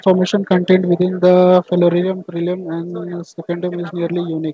information contained within the "Florilegium Primum" and "Secundum" is nearly unique.